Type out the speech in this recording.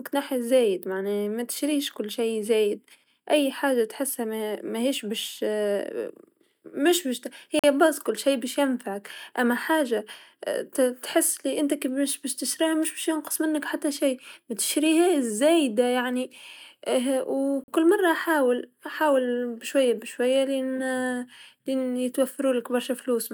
مبلغ قيمته كذا في مدة زمنية جت كذا، لما هو لسا بتشوف المصاري هذي، بده يوفرهم عشان يشتري هذا